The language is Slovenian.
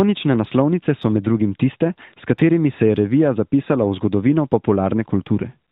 Ikonične naslovnice so med drugim tiste, s katerimi se je revija zapisala v zgodovino popularne kulture.